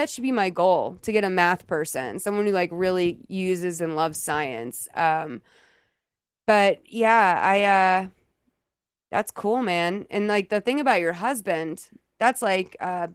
that should be my goal to get a math person, someone who like really uses and loves science. Um, but yeah, I, uh, that's cool, man. And like the thing about your husband, that's like uh,